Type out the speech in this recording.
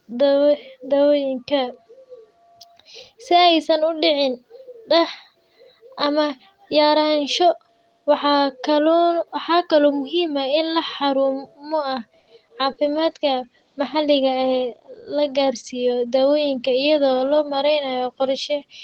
dawooyinka (sida keeni kara daawooyinka, kaydinta, iyo qaybinta), si aysan u dhicin daah ama yaraansho. Waxaa kaloo muhiim ah in xarumaha caafimaadka maxalliga ah la gaarsiiyo daawooyinka iyadoo loo marayo qorshe